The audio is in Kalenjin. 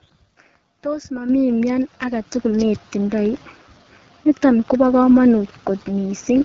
tos momii mion agetukul netindoi niton Kobo komonut kot missing